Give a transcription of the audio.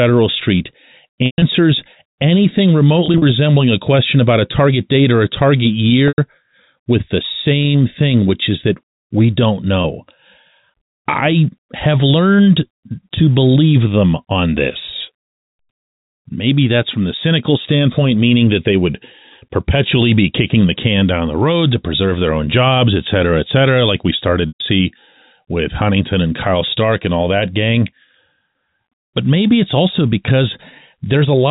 Federal Street answers anything remotely resembling a question about a target date or a target year with the same thing, which is that we don't know. I have learned to believe them on this. Maybe that's from the cynical standpoint, meaning that they would perpetually be kicking the can down the road to preserve their own jobs, et cetera, et cetera, like we started see with Huntington and Kyle Stark and all that gang. But maybe it's also because there's a lot